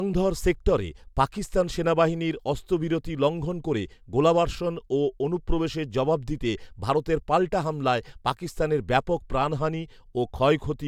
তাঙধর সেক্টরে পাকিস্তান সেনাবাহিনীর অস্ত্রবিরতি লঙ্ঘন করে গোলাবর্ষণ ও অনুপ্রবেশের জবাব দিতে ভারতের পাল্টা হামলায় পাকিস্তানের ব্যাপক প্রাণহানি ও ক্ষয়ক্ষতি